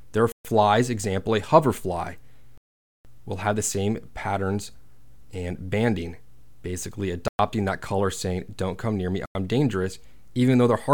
Their flies, example, a hoverfly, will have the same patterns and banding, basically adopting that color saying, Don't come near me, I'm dangerous, even though they're